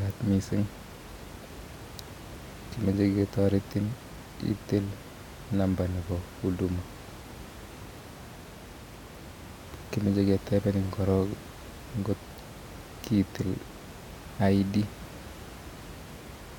missing', kimache ketaretin itil namba nepo huduma. Kimache ketepenin korok ngot kiitil ID.